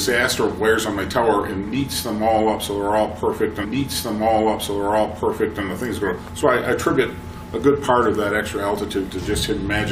disaster wears on my tower and meets them all up so they're all perfect and the things go. So I, I attribute a good part of that extra altitude to just him